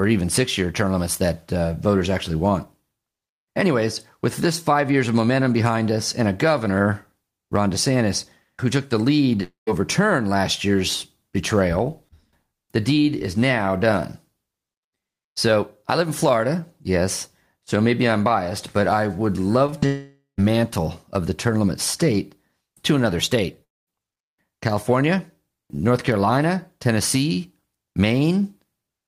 even six year term limits that uh, voters actually want. Anyways, with this five years of momentum behind us and a governor, Ron DeSantis, who took the lead overturn last year's betrayal, the deed is now done. So I live in Florida, yes, so maybe I'm biased, but I would love to mantle of the term limit state to another state. California, North Carolina, Tennessee, Maine.